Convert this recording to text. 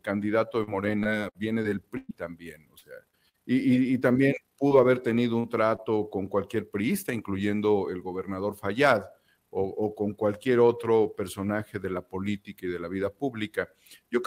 candidato de Morena viene del PRI también, o sea, y, también pudo haber tenido un trato con cualquier priista, incluyendo el gobernador Fayad. O, con cualquier otro personaje de la política y de la vida pública. Yo